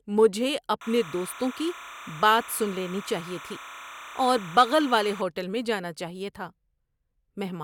مجھے اپنے دوستوں کی بات سن لینی چاہیے تھی اور بغل والے ہوٹل میں جانا چاہیے تھا۔ (مہمان)